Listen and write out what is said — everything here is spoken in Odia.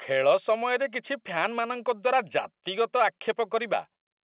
ଖେଳ ସମୟରେ କିଛି ଫ୍ୟାନମାନଙ୍କ ଦ୍ୱାରା ଜାତିଗତ ଆକ୍ଷେପ କରିବା